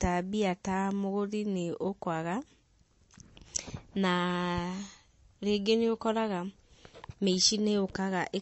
mbia ta mũgũri nĩ ũkwaga, na rĩngĩ nĩũkoraga mĩici nĩyũkaga